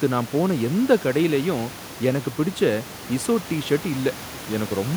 நான் போன எந்த கடையிலயும் எனக்கு பிடிச்ச இஸோட் டி ஷர்ட் இல்ல, எனக்கு ரொம்ப